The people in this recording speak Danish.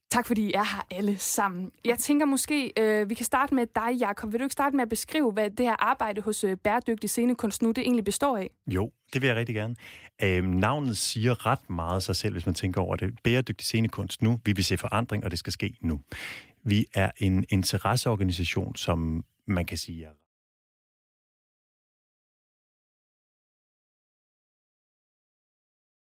Tak fordi I er her alle sammen. Jeg tænker måske, øh, vi kan starte med dig, Jakob. Vil du ikke starte med at beskrive, hvad det her arbejde hos øh, Bæredygtig Scenekunst nu det egentlig består af? Jo, det vil jeg rigtig gerne. Øhm, navnet siger ret meget sig selv, hvis man tænker over det. Bæredygtig Scenekunst nu. Vi vil se forandring, og det skal ske nu. Vi er en interesseorganisation, som man kan sige er ret ung. Vi startede i januar. Vi startede som fem klimatosser, fem skuespillere,